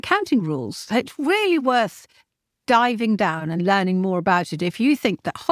accounting rules. So it's really worth diving down and learning more about it if you think that